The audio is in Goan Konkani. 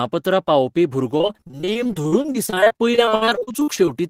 खबरापत्रां पावोवपी भुरगो नेम धरून दिसाळें पयल्या माळ्यार अचूक शेंवटीता